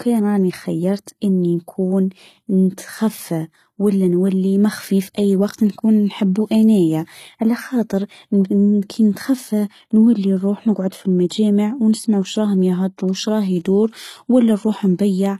راني خيرت اني نكون متخفى ولا نولي مخفي في اي وقت نكون نحبو انايا على خاطر اني نتخفي نولي نروح نقعد في المجامع ونحنا واش راهم يهضرو شراه يدور ولا الروح نضيع